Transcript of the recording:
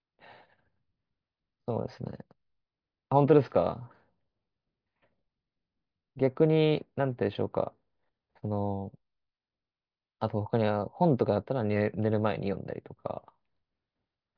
そうですね。あ本当ですか逆に、なんて言うんでしょうか。その、あと他には本とかだったら寝、寝る前に読んだりとか、